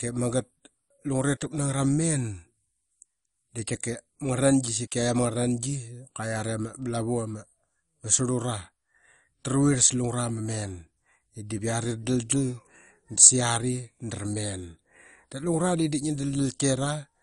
Ip magat lungre ra takmat nangat ama men de tika seka qiak ama ngarl nangi dap kua yari ama lavu ama sarlura tarvirl sa lungra ma men. Diip yari ra daldal sayari da ra men lungra. Diip ngi daldal kiera.